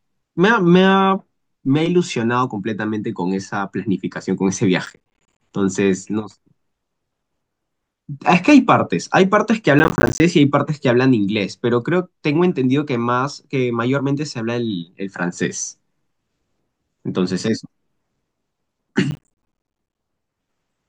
me ha, me ha, me ha ilusionado completamente con esa planificación, con ese viaje. Entonces, no, es que hay partes, hay partes que hablan francés y hay partes que hablan inglés, pero creo, tengo entendido que más, que mayormente se habla el, el francés. Entonces,